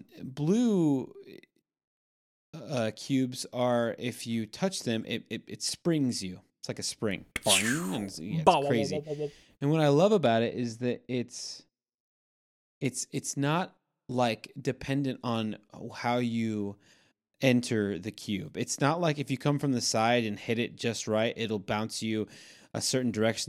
blue uh, cubes are if you touch them, it, it, it springs you. It's like a spring. And, yeah, it's crazy. And what I love about it is that it's it's it's not like dependent on how you enter the cube. It's not like if you come from the side and hit it just right, it'll bounce you a certain direction